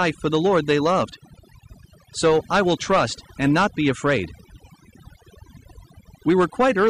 for the Lord they loved. So, I will trust, and not be afraid. We were quite